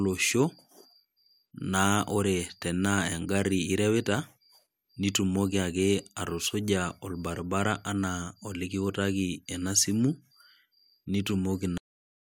oloshosho naa ore tenaa gari erewuta naitumoki ake atusuja barabara enaa olikiwutaki ena simu naitumoki